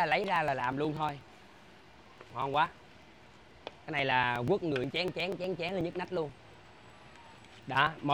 lấy ra là làm luôn thôi ngon quá cái này là quất ngượng chén chén chén chén là nhức nách luôn đó mỗi